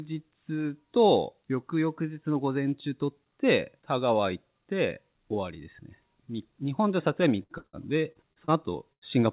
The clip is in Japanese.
日と、翌々日の午前中撮って、田川行って、終わりですね。日本で撮影は3日間で、その後、シンガ